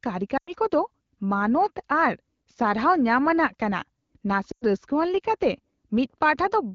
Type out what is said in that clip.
ᱠᱟᱹᱨᱤᱠᱟᱹᱢᱤ ᱠᱚ ᱫᱚ ᱢᱟᱱᱚᱛ ᱟᱨ ᱥᱟᱨᱦᱟᱣ ᱧᱟᱢ ᱟᱱᱟᱜ ᱠᱟᱱᱟ, ᱱᱟᱥᱮ ᱨᱟᱹᱥᱠᱟᱹᱣᱟᱱ ᱞᱮᱠᱟᱛᱮ ᱢᱤᱫ ᱯᱟᱦᱴᱟ ᱫᱚ